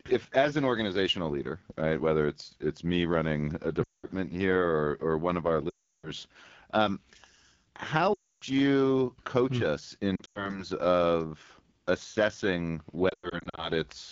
if as an organizational leader, right, whether it's it's me running a department here or, or one of our listeners, um, how you coach hmm. us in terms of assessing whether or not it's